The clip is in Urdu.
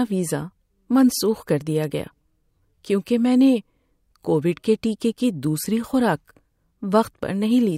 ویزا منسوخ کر دیا گیا کیونکہ میں نے کووڈ کے ٹیکے کی دوسری خوراک وقت پر نہیں لی